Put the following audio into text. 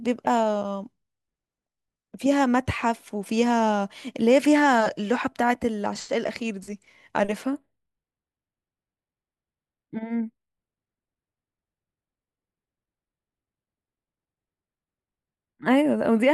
بيبقى فيها متحف وفيها اللي هي فيها اللوحة بتاعة العشاء الأخير دي عارفها امم ايوه ده- دي